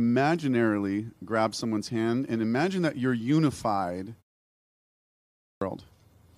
imaginarily grab someone's hand and imagine that you're unified world